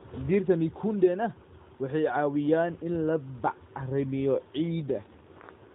Dhirta mikundena waxay caawiyaan in la bacrimiyo ciidda.